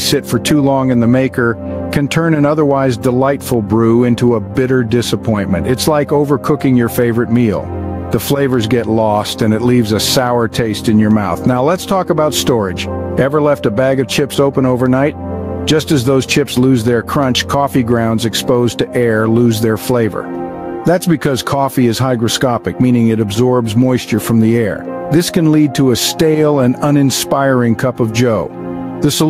sit for too long in the maker can turn an otherwise delightful brew into a bitter disappointment. It's like overcooking your favorite meal. The flavors get lost and it leaves a sour taste in your mouth. Now let's talk about storage. Ever left a bag of chips open overnight? Just as those chips lose their crunch, coffee grounds exposed to air lose their flavor. That's because coffee is hygroscopic, meaning it absorbs moisture from the air. This can lead to a stale and uninspiring cup of joe. The